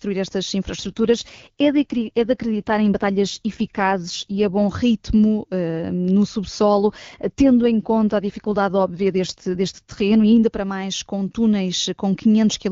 estas infraestruturas. É, é de acreditar em batalhas eficazes e a bom ritmo eh, no subsolo, tendo em conta a dificuldade óbvia deste, deste terreno e ainda para mais com túneis com 500